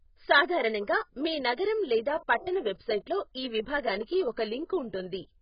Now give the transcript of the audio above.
సాధారణంగా, మీ నగరం లేదా పట్టణ వెబ్సైట్లో ఈ విభాగానికి ఒక లింక్ ఉంటుంది.